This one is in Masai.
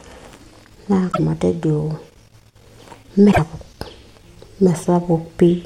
naa atejo meesapuk, meesapuk pii